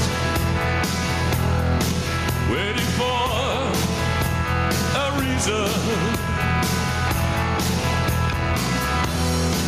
Caesar.